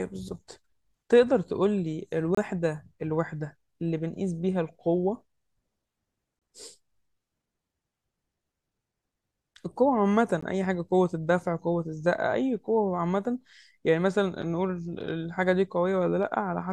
بالظبط تقدر تقول لي الوحدة الوحدة اللي بنقيس بيها القوة القوة عامة أي حاجة قوة الدفع قوة الزقة أي قوة عامة يعني مثلا نقول الحاجة دي قوية ولا لأ على